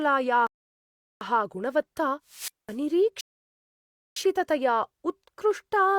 गुणवत्ता अनिरीक्षिततया उत्कृष्टा